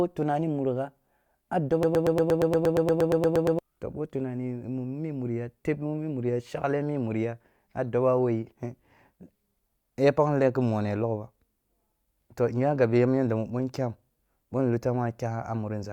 tunani muri gha a doba to bo tunani mu mimuriya, teb mu mi muriya shagle mu mimuriya a do ba woyi ya pakni leng ki mono ya logh ba to nyaa gabe yandi mu bo nkyam bo nutam a kya muri nzali